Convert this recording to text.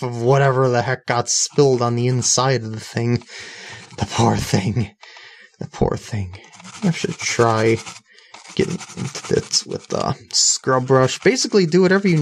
of whatever the heck got spilled on the inside of the thing. The poor thing. The poor thing. I should try getting into this with the scrub brush. Basically, do whatever you